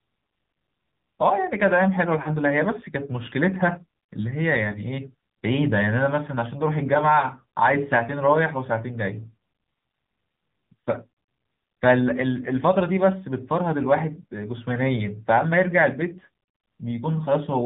اه يعني كانت ايام حلوه الحمد لله هي بس كانت مشكلتها اللي هي يعني ايه بعيده يعني انا مثلا عشان اروح الجامعه عايز ساعتين رايح وساعتين جاي فالفترة دي بس بتفرهد الواحد جسمانيا فأما يرجع البيت بيكون خلاص هو